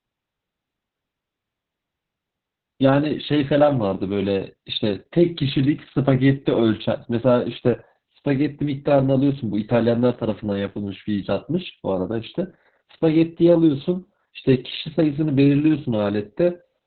Yani şey falan vardı böyle işte tek kişilik spagetti ölçer. Mesela işte spagetti miktarını alıyorsun. Bu İtalyanlar tarafından yapılmış bir icatmış bu arada işte. Spagettiyi alıyorsun. işte kişi sayısını belirliyorsun alette.